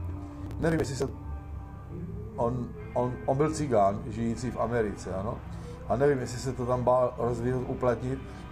nevím, jestli se... On, on, on byl cigán, žijící v Americe, ano a nevím, jestli se to tam bál rozvíjet, uplatnit.